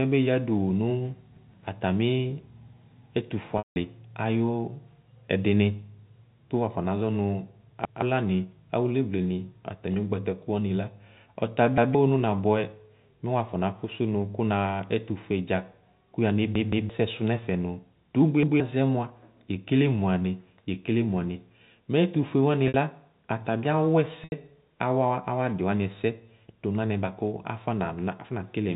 abeyadʋ wʋnʋ nʋ atami ɛfufʋe ali ayʋ ɛdini kʋ wafɔ nazɔ nʋ awule ni awʋ lenleni atami ʋgbatakʋ wani la ɔtabio nʋ nabʋɛ mʋ waƒɔna ƒʋsʋ nʋ kʋ naxa ɛfʋƒʋedza kaya nebie ɛsɛ sʋ nelɛ nʋ tʋ ubuie lazɛ mʋa ɛkele mʋani ekele mʋani mɛfʋfʋe wani la atabi awɛsɛ awa awʋadi wan ɛsɛ tʋnɛ anɛ bʋako afɔnana aƒɔ uekele